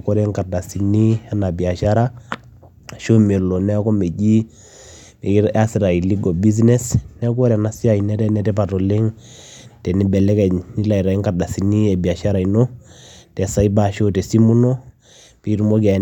koree inkardasini ene Biashara melon nejii iyasitaa illegal business niloo aaitayu inkardasini innonok te cyber peyiee